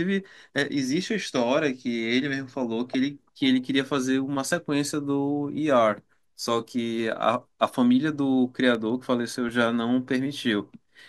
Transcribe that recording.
é, existe a história que ele mesmo falou que ele, que ele queria fazer uma sequência do ER, só que a, a família do criador que faleceu já não permitiu.